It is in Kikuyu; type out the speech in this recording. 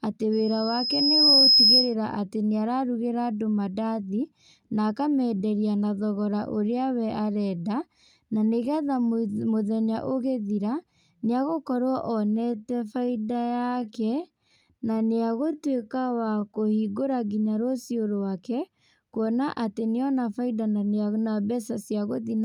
atĩ wĩra wake nĩgũtigĩrĩra atĩ nĩararugĩra andũ mandathi, na akamenderia na thogora ũrĩa we arenda, na nĩgetha mũ mũthenya ũgĩthira, nĩagũkorwo onete bainda yake, na nĩagũtuĩka wa kũhingũra nginya rũciũ rwake, kuona atĩ nĩona bainda na nĩona mbeca cia gũthiĩ